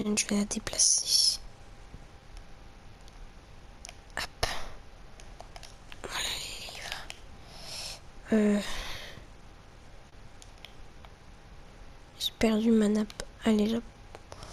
je vais la déplacer. Hop. Voilà euh. J'ai perdu ma nappe. Allez, là.